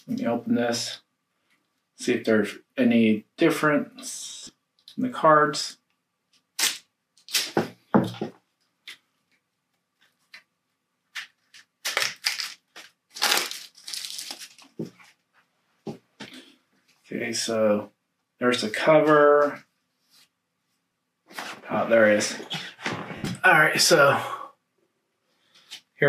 Let me open this, see if there's any difference in the cards. Okay, so there's the cover. Oh, there it is. All right, so